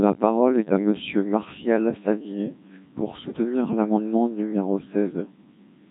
La parole est à Monsieur Martial Saddier, pour soutenir l’amendement numéro seize.